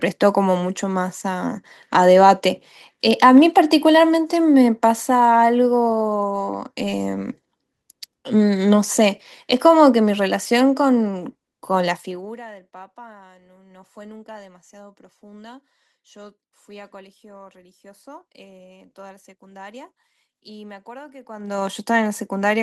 prestó como mucho más a, a debate. Eh, a mí particularmente me pasa algo, em, Mm, No sé, es como que mi relación con, con la figura del Papa no, no fue nunca demasiado profunda. Yo fui a colegio religioso eh, toda la secundaria y me acuerdo que cuando yo estaba en la secundaria,